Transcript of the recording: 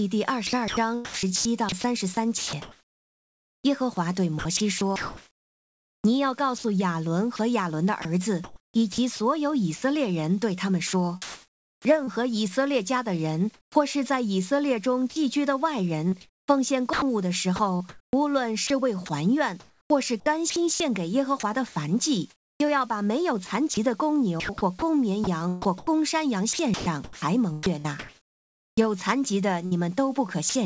第二十二章十七到三十三节，耶和华对摩西说：“你要告诉亚伦和亚伦的儿子，以及所有以色列人，对他们说：任何以色列家的人，或是在以色列中寄居的外人，奉献供物的时候，无论是为还愿，或是甘心献给耶和华的燔祭，就要把没有残疾的公牛或公绵羊或公山羊献上，才蒙悦纳。”有残疾的，你们都不可献